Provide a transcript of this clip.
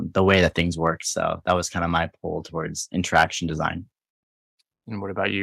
the way that things work. So that was kind of my pull towards interaction design. And what about